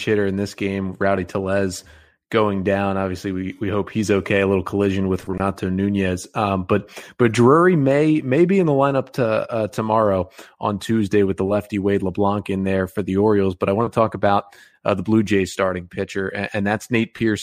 hitter in this game. Rowdy Tellez going down. Obviously, we, we hope he's okay. A little collision with Renato Nunez, um, but but Drury may may be in the lineup to, uh, tomorrow on Tuesday with the lefty Wade LeBlanc in there for the Orioles. But I want to talk about uh, the Blue Jays starting pitcher, and, and that's Nate Pearson.